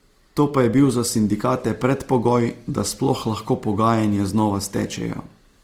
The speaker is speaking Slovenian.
To pa je bil za sindikate predpogoj, da sploh lahko pogajanja znova stečejo.